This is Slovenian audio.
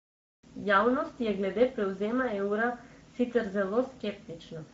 Javnost je glede prevzema evra sicer zelo skeptična.